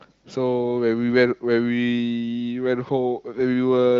so when we went when we went home when we were